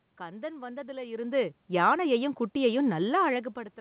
கந்தன் வந்ததுல யிருந்து யானையையும் , குட்டியையும் நல்லா அழகு படுத்துறான்.